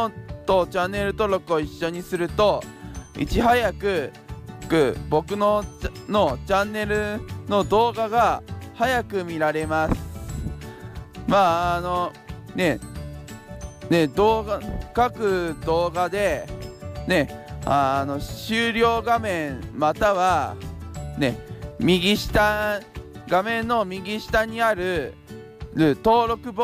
ンとチャンネル登録を一緒にすると、いち早く僕ののチャンネルの動画が早く見られますまああのねね動画各動画でねあの終了画面またはね右下画面の右下にある登録ボ